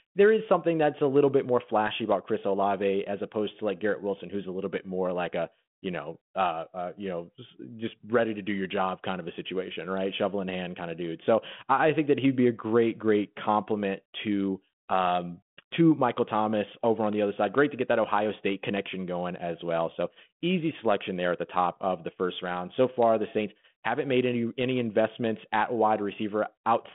there is something that's a little bit more flashy about Chris Olave as opposed to like Garrett Wilson, who's a little bit more like a you know, uh, uh, you know, just, ready to do your job kind of a situation, right? Shovel in hand kind of dude. So I, I think that he'd be a great, great complement to, um, to Michael Thomas over on the other side. Great to get that Ohio State connection going as well. So easy selection there at the top of the first round. So far, the Saints haven't made any any investments at wide receiver outside